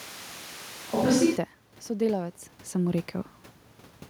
Oprostite, sodelavec, sem mu rekel.